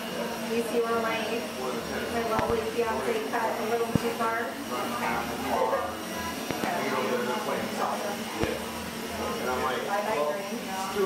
You see where my my lovely fiance cut a little too far. You Yeah. And I'm like, well, it's two